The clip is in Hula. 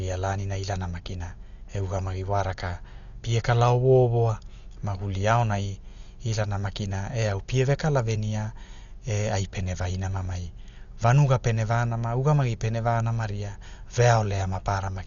lanilani irana makina, e ugamagi wa raka, pie kala owo owoa, maguli aonai, irana makina, e au pie ve kala venia, e ai pene vai namanamai, vanuga pene va nama ugamagi pene vanamaria, veaolea maparara